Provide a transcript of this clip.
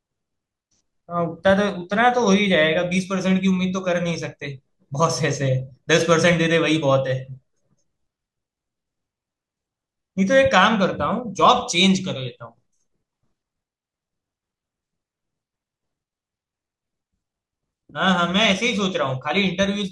हाँ उतना तो उतना तो हो ही जाएगा बीस परसेंट की उम्मीद तो कर नहीं सकते बहुत ऐसे है दस परसेंट दे दे वही बहुत है नहीं तो एक काम करता हूँ जॉब चेंज कर लेता हूँ हाँ हाँ मैं ऐसे ही सोच रहा हूँ खाली इंटरव्यूज